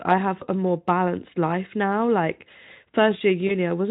I have a more balanced life now like first year uni I wasn't